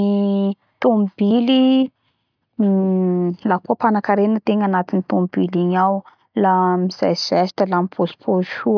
tobily la koa panakarena ategna anaty tobily igny ao la migegeste la mipozy pozy soa